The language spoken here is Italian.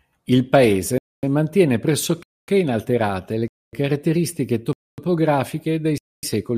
Il paese mantiene pressoché inalterate le caratteristiche topografiche dei secoli